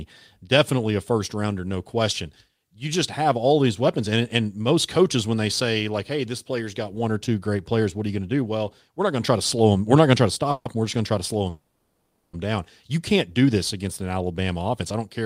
Definitely a first rounder, no question. You just have all these weapons. And, and most coaches, when they say, like, hey, this player's got one or two great players, what are you going to do? Well, we're not going to try to slow them. We're not going to try to stop them. We're just going to try to slow them down. You can't do this against an Alabama offense. I don't care